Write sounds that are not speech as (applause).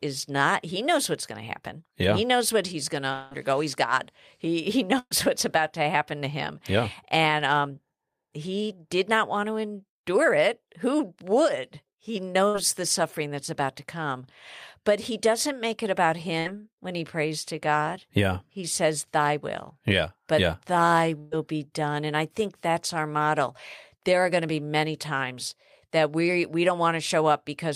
is not he knows what's going to happen. Yeah. He knows what he's going to undergo. He's God. He he (laughs) knows what's about to happen to him. Yeah. And um he did not want to endure it. Who would? He knows the suffering that's about to come. But he doesn't make it about him when he prays to God. Yeah. He says, Thy will. Yeah. But yeah. thy will be done. And I think that's our model. There are going to be many times that we we don't want to show up because